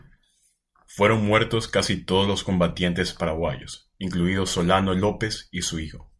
Fueron muertos casi todos los combatientes paraguayos, incluido Solano López y su hijo.